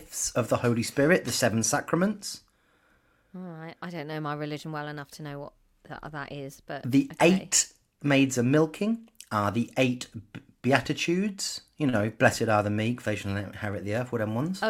gifts of the Holy Spirit, the seven sacraments. All right. I don't know my religion well enough to know what that, uh, that is, but the okay. eight maids are milking are the eight beatitudes. You know, blessed are the meek, they shall inherit the earth. Whatever ones. Oh,